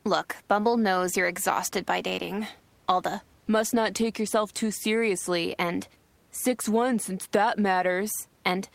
Look, Bumble knows you're exhausted by dating. All the must not take yourself too seriously and 6 1 since that matters. And